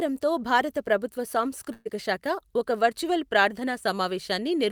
భారత ప్రభుత్వ సాంస్కృతిక శాఖ ఒక వర్చ్యువల్ ప్రార్ధనా సమావేశాన్ని